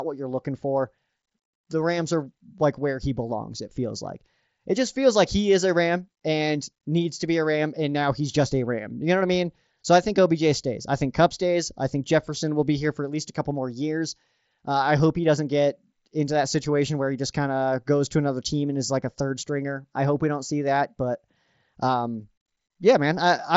what you're looking for. The Rams are like where he belongs, it feels like. It just feels like he is a Ram and needs to be a Ram, and now he's just a Ram. You know what I mean? So I think OBJ stays. I think Kupp stays. I think Jefferson will be here for at least a couple more years. Uh, I hope he doesn't get into that situation where he just kind of goes to another team and is like a third stringer. I hope we don't see that, but um, yeah, man, I, I